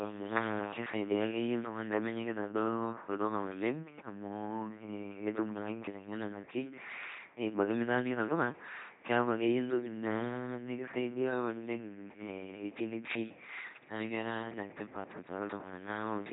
naa keisaidia akeye ltung'ani lemenyikita lduka oleng' amu itum naa nkitengena natii abaki mitaaniki ldukaa keaku akeye ntoki naa nikisaidia oleng' iti nitii naa kera netipat toltung'ana otii